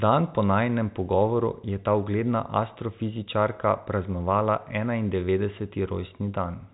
Dan po najinem pogovoru je ta ugledna astrofizičarka praznovala enaindevetdeseti rojstni dan.